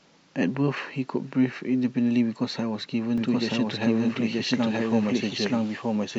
at birth he could breathe independently because I was given two injections to help develop his lungs before my surgery